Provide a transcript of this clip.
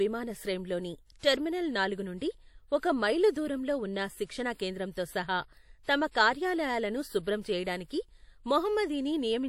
విమానాశ్రయంలోని terminal నాలుగు నుండి ఒక మైలు దూరంలో ఉన్న శిక్షణా కేంద్రంతో సహా, తమ కార్యాలయాలను శుభ్రం చేయడానికి, మొహమ్మిదీని